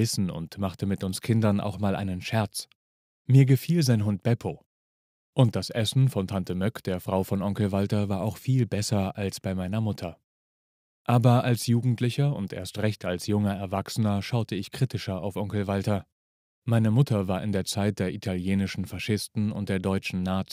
verbissen und machte mit uns Kindern auch mal einen Scherz. Mir gefiel sein Hund Beppo. Und das Essen von Tante Möck, der Frau von Onkel Walter, war auch viel besser als bei meiner Mutter. Aber als Jugendlicher und erst recht als junger Erwachsener schaute ich kritischer auf Onkel Walter. Meine Mutter war in der Zeit der italienischen Faschisten und der deutschen Nazis